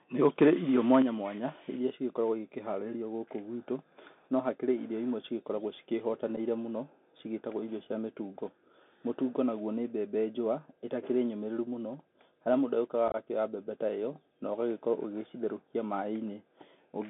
Nĩ gũkĩrĩ irio mwanya mwanya, irĩa cigĩkoragũo igĩkĩharĩrio gũkũ gwitũ. No hakĩrĩ irio imwe irĩa igĩkoragũo ciĩhotanĩire mũno, cigĩtagwo irio cia mĩtungo. Mũtungo naguo nĩ mbembe njũa ĩtakĩrĩ nyũmĩrĩru mũno, harĩa mũndũ agĩukaga agakĩoyaga mbembe ta ĩyo, ũgagĩkorũo ũgĩcigĩtherũkia maaiinĩ